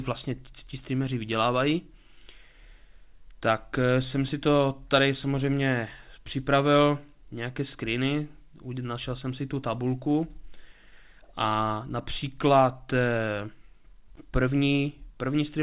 vlastně ti streameři vydělávají tak eh, jsem si to tady samozřejmě připravil, nějaké screeny, našel jsem si tu tabulku a například eh, první, první streamer